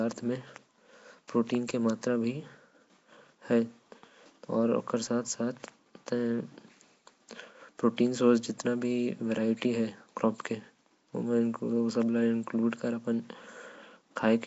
प्रोटीन